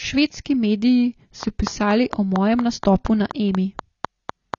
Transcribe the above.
Švedski mediji so pisali o mojem nastopu na Emi.